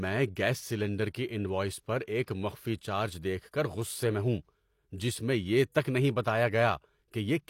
میں gas cylinder کی invoice پر ایک مخفی چارج دیکھ کر غصے میں ہوں، جس میں یہ تک نہیں بتایا گیا کہ یہ